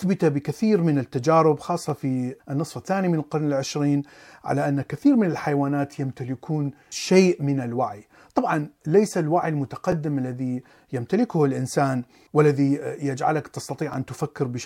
بكثير من التجارب خاصه في النصف الثاني من القرن العشرين على ان كثير من الحيوانات يمتلكون شيء من الوعي، طبعا ليس الوعي المتقدم الذي يمتلكه الانسان والذي يجعلك تستطيع ان تفكر